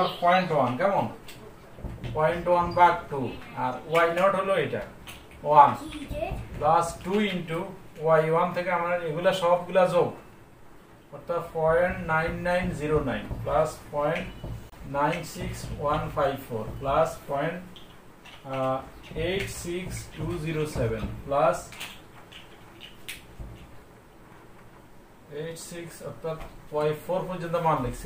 point one কেমন point one ভাগ two আর ওয়াই নট হলো এটা one plus two into Y one থেকে আমরা এগুলো সবগুলো যোগ অর্থাৎ point nine nine zero nine plus point nine six one five four plus point eight six two zero seven plus eight six অর্থাৎ ফোর পর্যন্ত মান লিখছি